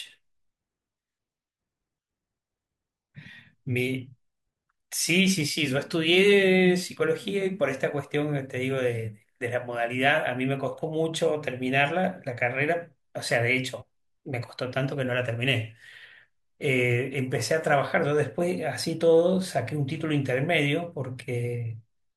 Mi, sí, sí, sí, yo estudié psicología y por esta cuestión que te digo de, de la modalidad, a mí me costó mucho terminarla, la carrera, o sea, de hecho, me costó tanto que no la terminé. eh, empecé a trabajar. Yo después, así todo, saqué un título intermedio porque